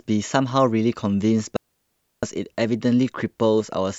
be somehow really convinced by it evidently cripples our